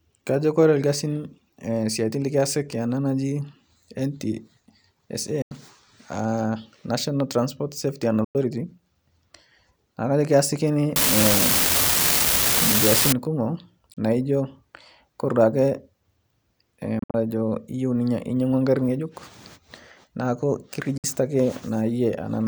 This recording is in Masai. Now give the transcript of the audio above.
Kajo kore lkazin likiasiki ana naji NTSA(national transport safety and authority) naaku kajo kiasakini kiasin kumo naijo kore duake matejo iyeu ninyang'ua nkari ng'ejuk naaku kirijistaki naa yie ana